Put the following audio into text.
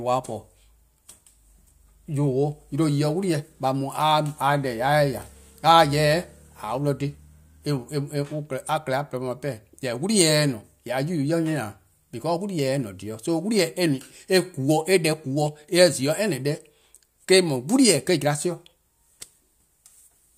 'kpa :po. :yor 'da 'oo 'yle yi 'o 'wli-eh a mu a 'ye 'de deh :daa :ya, :mor a 'ya-eh 'de :a 'ye-dih :dhe, a-a' klehkpeh a :porluh-a mu dih 'pehn. Jorwor: :mor 'wli-eh se :ne :yee' a-a' klehkpeh a yuba'+- a mu 'nyaa:, because 'wli-eh se 'o :ne :dhih 'oo'. Eh ku-dih eh-deh ku-dih eh :zio' any deh-'. :eh :mor 'wli-eh :eh wa sobu'.